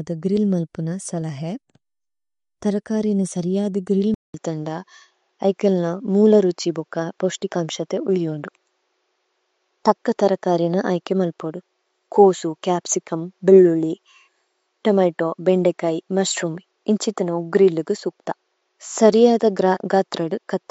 Grill മല്പുന സലഹേപ്। ഥരകരീനു സരിയദു ഗ്രില്ല് മല്ഥന്ദ, ഐഗല്ന മൂല രുഛി ബുക പോശ്തി കമ്ശതേ ഉല്യോന്ദു। തക്ക ഥരകരീനു ഐകേ മല്പോദു। കോസു, ചപ്സിചുമ്, ബേല്ല് ഉലി, തോമതോ, ബേന്ദേകൈ, മുശ്രൂമ്, ഇന്ഛിഥിനു ഗ്രില്ലുഗു സുക്ത। സരിയദു ഗ്രാ ഗഥ്രദു